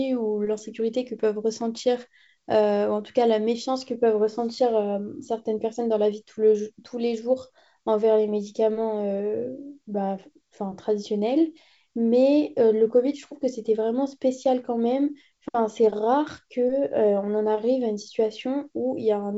ou l'insécurité que peuvent ressentir, euh, ou en tout cas la méfiance que peuvent ressentir euh, certaines personnes dans la vie de tout le, jou- tous les jours envers les médicaments euh, bah, enfin, traditionnels. Mais euh, le Covid, je trouve que c'était vraiment spécial quand même. Enfin, c'est rare que, euh, on en arrive à une situation où il y a un